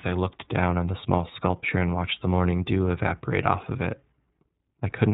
I looked down on the small sculpture and watched the morning dew evaporate off of it. I couldn't